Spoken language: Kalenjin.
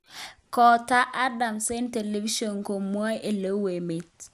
Kotaak Adams eng television komwae oleu emet